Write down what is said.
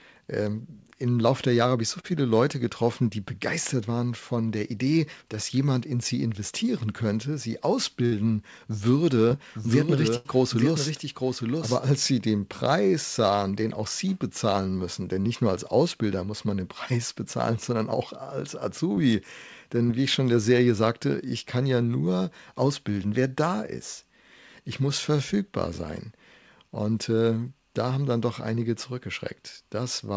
ähm, im Laufe der Jahre habe ich so viele Leute getroffen, die begeistert waren von der Idee, dass jemand in sie investieren könnte, sie ausbilden würde und sie hatten richtig große Lust. Aber als sie den Preis sahen, den auch sie bezahlen müssen, denn nicht nur als Ausbilder muss man den Preis bezahlen, sondern auch als Azubi. Denn wie ich schon in der Serie sagte, ich kann ja nur ausbilden, wer da ist. Ich muss verfügbar sein. Und äh, da haben dann doch einige zurückgeschreckt. Das